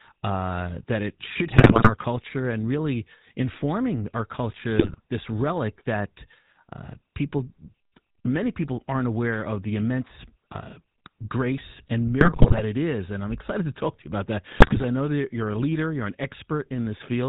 uh, that it should have on our culture, and really informing our culture this relic that uh, people, many people aren't aware of the immense uh, grace and miracle that it is. And I'm excited to talk to you about that because I know that you're a leader, you're an expert in this field